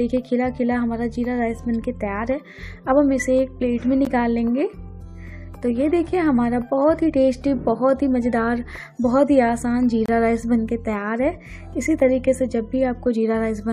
देखिए खिला खिला हमारा जीरा राइस बन के तैयार है अब हम इसे एक प्लेट में निकाल लेंगे तो ये देखिए हमारा बहुत ही टेस्टी बहुत ही मज़ेदार बहुत ही आसान जीरा राइस बन के तैयार है इसी तरीके से जब भी आपको जीरा राइस